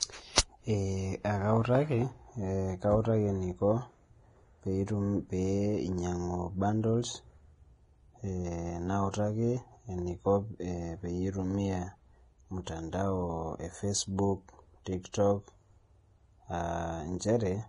Kaituki, kautaki eniko peyie inyang'u bundles, nautaki eniko peyie aitumia mtandao ee Facebook tiktok nchere